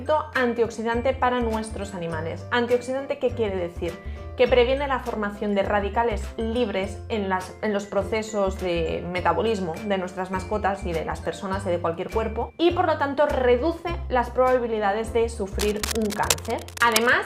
antioxidante para nuestros animales. ¿Antioxidante qué quiere decir? que previene la formación de radicales libres en, las, en los procesos de metabolismo de nuestras mascotas y de las personas y de cualquier cuerpo, y por lo tanto reduce las probabilidades de sufrir un cáncer. Además,